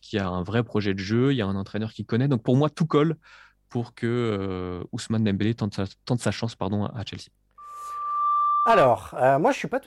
qui a un vrai projet de jeu, il y a un entraîneur qui connaît. Donc pour moi, tout colle pour que euh, Ousmane Dembélé tente sa, chance à Chelsea. Alors, euh, moi je ne suis pas tout